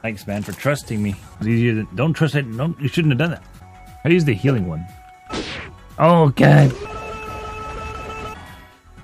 Thanks, man, for trusting me. That was easier than... Don't trust it. Don't, you shouldn't have done that. I use the healing one. Oh, God.